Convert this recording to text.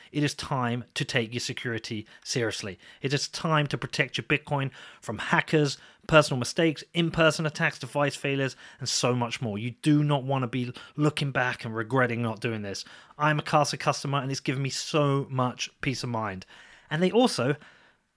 It is time to take your security seriously. It is time to protect your Bitcoin from hackers, personal mistakes, in person attacks, device failures, and so much more. You do not want to be looking back and regretting not doing this. I'm a Casa customer and it's given me so much peace of mind. And they also